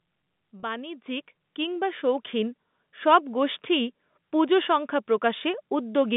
বাণিজ্যিক, কিংবা শৌখিন সব গোষ্ঠীই পুজো সংখ্যা প্রকাশে, উদ্যোগী